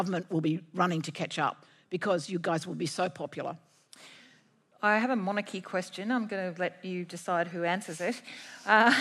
government will be running to catch up because you guys will be so popular. I have a monarchy question. I'm going to let you decide who answers it.